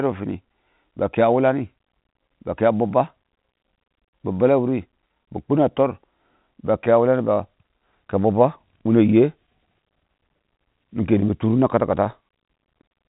fɔnɪ bə a wʊlənɪ bə kɛ ə bɔlbwə bə bəllə wʊrɪ bə kʊn nə tɔr bə wʊlənɪ bə kɛ ə bɔlbwə wɪnɪ ə yɛ nɪ kə nɪbə tʊrʊl nən kətək-kətək.